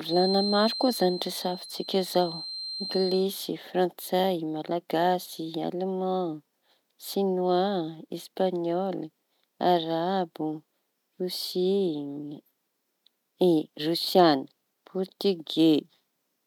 Fivolaña maro koa izañy no resafintsika zao angilisy, frantsay, malagasy, aleman, sinoa, españoly, arabo, rosy- rosiany, portigey,